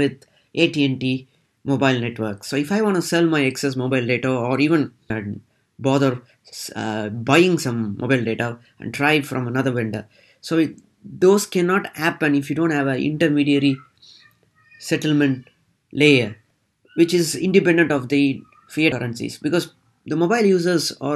with AT&T mobile network. So if I want to sell my excess mobile data or even uh, bother uh, buying some mobile data and try it from another vendor. So it, those cannot happen if you don't have an intermediary settlement layer which is independent of the fiat currencies because the mobile users are